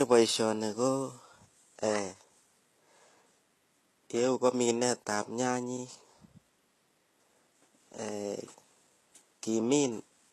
boishoni ko eeh iyeu ko minetab nyanyik kimiin